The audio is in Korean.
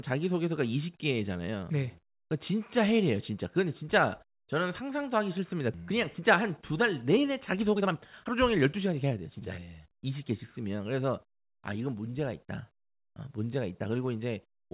자기소개서가 20개잖아요. 네. 그러니까 진짜 헬이에요, 진짜. 그건 진짜 저는 상상도 하기 싫습니다. 그냥 진짜 한 두 달 내내 자기소개서만 하루 종일 12시간씩 해야 돼요, 진짜. 네. 20개씩 쓰면. 그래서 아, 이건 문제가 있다. 아, 문제가 있다. 그리고 이제